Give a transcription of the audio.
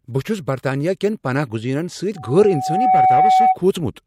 بہٕ چھس برطانیہ کین پناہ گزینن سۭتۍ غیر انسانی برتاو سۭتۍ کھوژمت۔